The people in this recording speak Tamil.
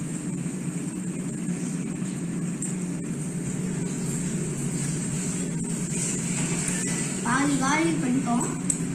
பாதி காலி